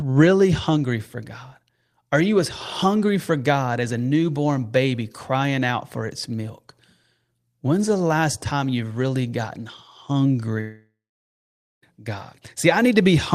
really hungry for God? Are you as hungry for God as a newborn baby crying out for its milk? When's the last time you've really gotten hungry God. See, I need to be